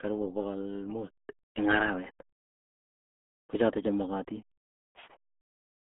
karipu pokol muut eng' arawet. Kochoto chemakatin.